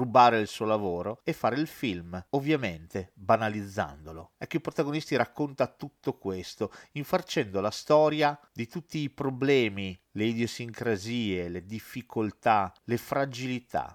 rubare il suo lavoro e fare il film, ovviamente banalizzandolo. Ecco i protagonisti racconta tutto questo, infarcendo la storia di tutti i problemi, le idiosincrasie, le difficoltà difficoltà, le fragilità